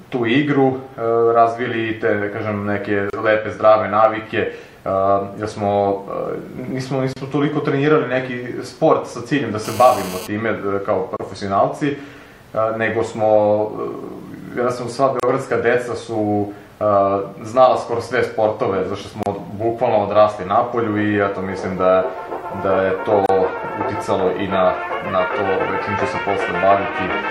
tu igru e, razvili te, da kažem, neke lepe, zdrave navike, jer smo, nismo, nismo toliko trenirali neki sport sa ciljem da se bavimo time kao profesionalci, nego smo, smo sva beogradska deca su znala skoro sve sportove, zašto smo bukvalno odrasli na polju i eto mislim da da je to uticalo i na, na to ovaj, čim ću se posle baviti.